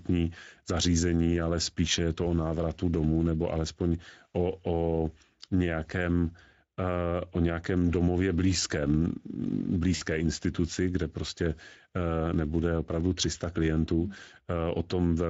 zařízení, ale spíše je to o návratu domů nebo alespoň o, o nějakém Eh, o nějakém domově blízkém, blízké instituci, kde prostě eh, nebude opravdu 300 klientů. Eh, o tom